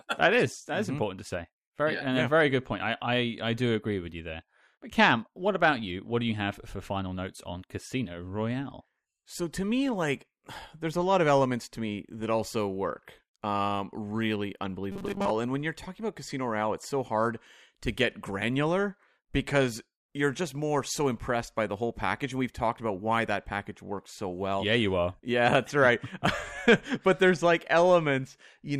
that is that is mm-hmm. important to say. Very yeah. and yeah. a very good point. I, I, I do agree with you there. But Cam, what about you? What do you have for final notes on Casino Royale? So to me, like, there's a lot of elements to me that also work um, really unbelievably well. And when you're talking about Casino Royale, it's so hard to get granular because you're just more so impressed by the whole package and we've talked about why that package works so well yeah you are yeah that's right but there's like elements you